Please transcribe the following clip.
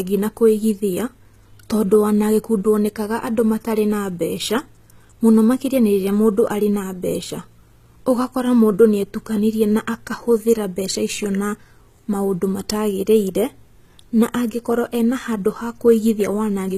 bengi na kũigithia, tondũ wanangĩku nduonekaga andũ matarĩ na mbeca, mũno makĩria nĩ rĩrĩa mũndũ arĩ na mbeca. Ũgakora mũndũ nĩetukanirie na akahũthĩra mbeca icio na maũndũ matagĩrĩire, na angĩkorwo e na handũ ha kũigithia wanangĩku